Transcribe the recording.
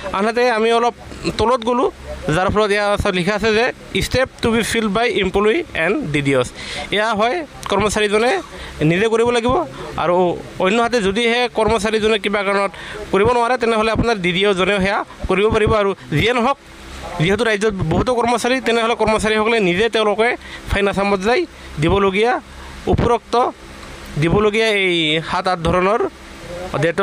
আনহাতে আমি অলপ তলত গ'লোঁ যাৰ ফলত ইয়াৰ লিখা আছে যে step to be filled by employee and D D Os এয়া হয় কৰ্মচাৰীজনে নিজে কৰিব লাগিব আৰু অন্যহাতে যদিহে কৰ্মচাৰীজনে কিবা কাৰণত কৰিব নোৱাৰে তেনেহ'লে আপোনাৰ ডি ডি অ'জনেও সেয়া কৰিব পাৰিব আৰু যিয়ে নহওক যিহেতু ৰাজ্যত বহুতো কৰ্মচাৰী তেনেহ'লে কৰ্মচাৰীসকলে নিজে তেওঁলোকে ফাইন আচামত যায় দিবলগীয়া উপৰোক্ত দিবলগীয়া এই সাত আঠ ধৰণৰ ডেট